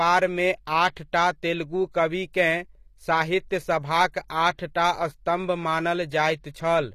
दरबारमे आठटा तेलुगु कविकेँ साहित्यसभाक आठटा स्तम्भ मानल जाइत छल।